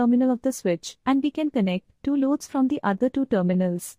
terminal of the switch, and we can connect two loads from the other two terminals.